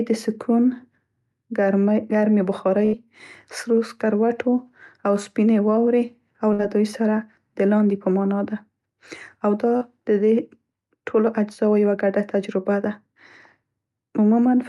د سکون، ګرمې بخارۍ، سرو سکروټو او سپینې واورې او له دوی سره د لاندي په معنا ده. او دا د دې ټولو اجزاوو یوه ګډه تجربه ده. عموماً